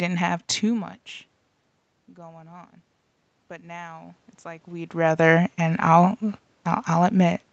didn't have too much going on. But now it's like we'd rather, and I'll, I'll, I'll admit,